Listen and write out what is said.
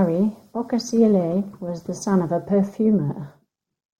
Bari, Boccasile was the son of a perfumer.